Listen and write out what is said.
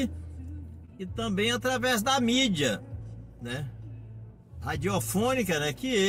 e também através da mídia né, radiofônica, né, que